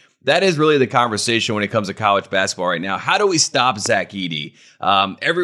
that is really the conversation when it comes to college basketball right now. How do we stop Zach Edey? Um, everyone